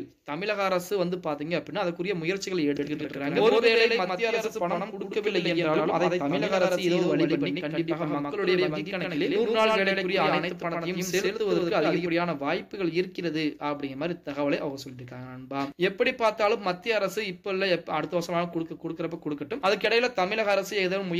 தமிழக அரசு வந்து பார்த்தீங்க அப்படின்னா அதுக்குரிய முயற்சிகளை எடுத்துக்கிட்டு இருக்கிறாங்க ஒருவேளை மத்திய அரசு பணம் கொடுக்கவில்லை என்றாலும் அதை தமிழக அரசு ஏதோ ஒரு வழி பண்ணி கண்டிப்பாக மக்களுடைய வங்கி கணக்கிலே நூறு நாள் வேலைக்குரிய அனைத்து பணத்தையும் செலுத்துவதற்கு அதிகப்படியான வாய்ப்புகள் இருக்கிறது அப்படிங்கிற மாதிரி தகவலை அவங்க சொல்லிட்டு இருக்காங்க நண்பா எப்படி பார்த்தாலும் மத்திய அரசு இப்போ இல்லை அடுத்த வருஷமாக கொடுக்க கொடுக்குறப்ப கொடுக்கட்டும் அதுக்கிடையில் தமிழக அரசு ஏதேனும்